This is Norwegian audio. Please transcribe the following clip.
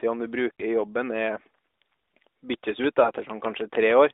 du bruker i jobben er byttes ut, da, etter sånn kanskje tre år.